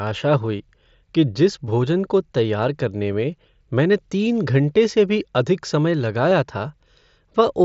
निराशा हुई कि जिस भोजन को तैयार करने में मैंने तीन घंटे से भी अधिक समय लगाया था, वह